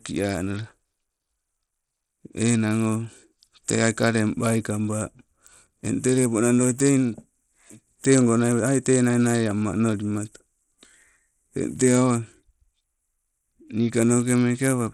lakianala. Enang o te ang kaleng waikaba, eng tee lepo nandoi teing, tenai nai naiama onolimato, tete awa, nikanoke meke awa,